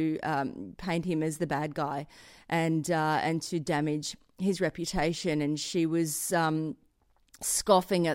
um, paint him as the bad guy, and uh, and to damage his reputation. And she was. Um, scoffing at